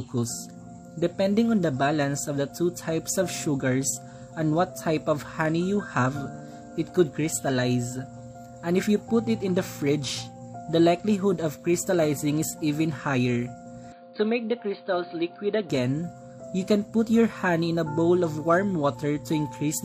glucose. Depending on the balance of the two types of sugars and what type of honey you have, it could crystallize. And if you put it in the fridge, the likelihood of crystallizing is even higher. To make the crystals liquid again, you can put your honey in a bowl of warm water to increase